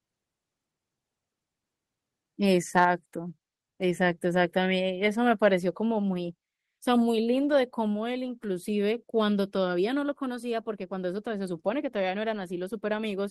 Exacto, exacto, exacto. A mí eso me pareció como muy, o sea, muy lindo de cómo él inclusive cuando todavía no lo conocía, porque cuando eso todavía se supone que todavía no eran así los super amigos,